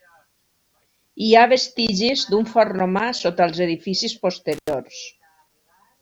Hi ha vestigis d'un fort romà sota els edificis posteriors.